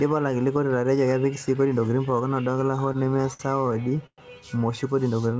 Eidipa olakili Korir ejo kepiki sii kodi intokitin pookin oldoka, hoo nemesidai amu meoshi kodi intokitin